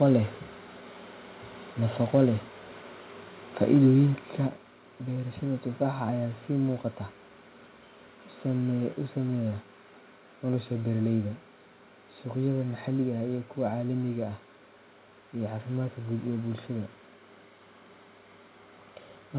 leh. Faa’iidooyinka beerashada tufaaxa ayaa si muuqata u saameeya nolosha beeraleyda, suuqyada maxalliga ah iyo kuwa caalamiga ah, iyo caafimaadka guud ee bulshada.